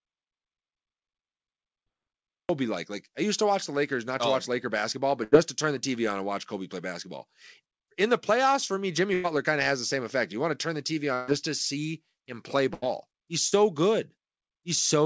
Kobe. Like, like I used to watch the Lakers, not to oh. watch Laker basketball, but just to turn the TV on and watch Kobe play basketball. In the playoffs, for me, Jimmy Butler kind of has the same effect. You want to turn the TV on just to see him play ball. He's so good. He's so